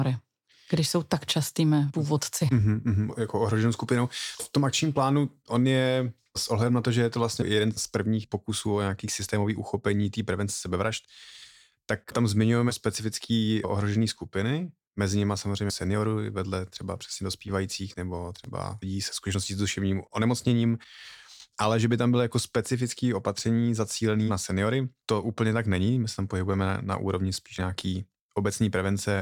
když jsou tak častými původci. Mm-hmm, mm-hmm, jako ohroženou skupinou. V tom akčním plánu on je s ohledem na to, že je to vlastně jeden z prvních pokusů o nějakých systémový uchopení té prevence sebevražd, tak tam zmiňujeme specifické ohrožené skupiny, mezi nimi samozřejmě seniorů, vedle třeba přesně dospívajících nebo třeba lidí se zkušeností s duševním onemocněním ale že by tam byly jako specifické opatření zacílené na seniory, to úplně tak není. My se tam pohybujeme na, na úrovni spíš nějaký obecní prevence,